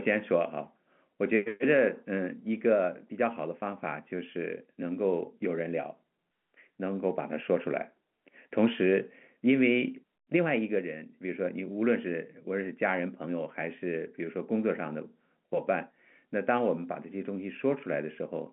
先说哈。我觉着，嗯，一个比较好的方法就是能够有人聊，能够把它说出来。同时，因为另外一个人，比如说你无论是无论是家人、朋友，还是比如说工作上的伙伴，那当我们把这些东西说出来的时候，